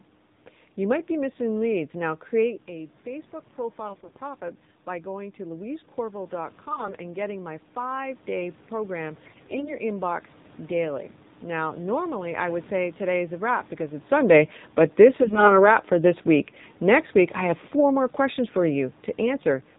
You might be missing leads. Now, create a Facebook profile for profit by going to louisecorville.com and getting my five day program in your inbox daily. Now, normally I would say today is a wrap because it's Sunday, but this is not a wrap for this week. Next week, I have four more questions for you to answer